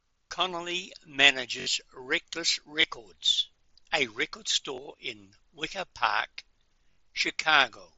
Connelly manages Reckless Records, a record store in Wicker Park, Chicago.